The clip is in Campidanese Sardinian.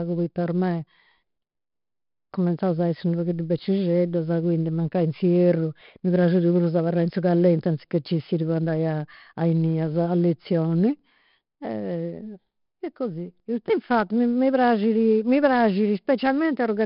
poita ormai cumentzaus a essi u' pagheddu becixeddas, quindi mancai in s'ierru mi praxit de prus abarrai in su callenti anzichè nci 'essiri po andai a a innias, a letzioni. E così. Infatti mi praxit, mi praxit specialmenti